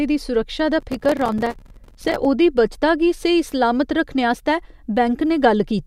दी सुरक्षा दा फिकर रौंह्दा ऐ सै ओह्दी बचता गी स्हेई सलामत रक्खने आस्तै बैंक ने गल्ल कीती।